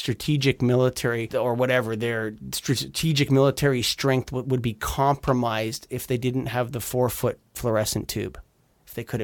strategic military or whatever their strategic military strength w- would be compromised if they didn't have the four foot fluorescent tube, if they couldn't